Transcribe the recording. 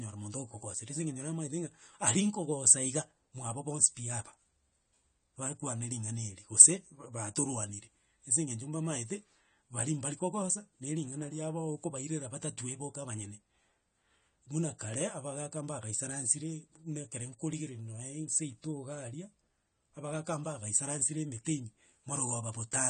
omonto okogosera ase eng'encho namaete ng'a aria nkogosa iga, mwabo bonsi pi aba, bakwane ring'ana eria, gose batorwaniri, ase eng'encho bamaete bari mbari kogosa, na ering'ana riabo okobairera batatuwe boka abanyene. Buna kare, abagaka bagaisaransire buna ekere nkorigereria nonye seito iga aria, abagaka mbagaisaransire emete ime marogoba botambe.